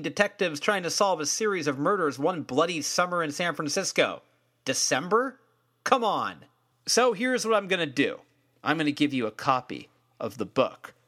detectives trying to solve a series of murders one bloody summer in San Francisco? December? Come on! So here's what I'm going to do I'm going to give you a copy of the book